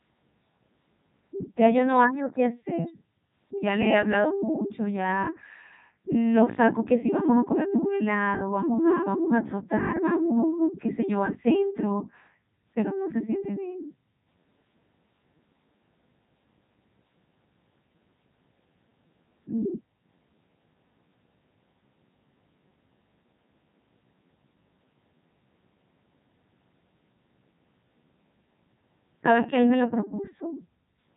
Ya yo no hallo qué hacer. Ya le he hablado mucho, ya lo saco que si vamos a comernos un helado, vamos a, vamos a trotar, vamos, qué sé yo, al centro, pero no se siente bien. Mm. Sabes que él me lo propuso,